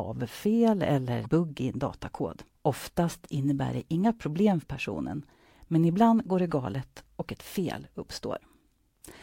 stavfel eller bugg i en datakod. Oftast innebär det inga problem personen, men ibland går det galet och ett fel uppstår.